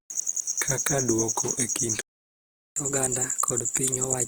Kaka duoko e kind oganda kod piny owacho.